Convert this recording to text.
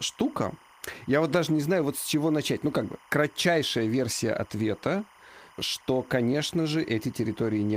штука, я вот даже не знаю, вот с чего начать. Ну, как бы, кратчайшая версия ответа, что, конечно же, эти территории не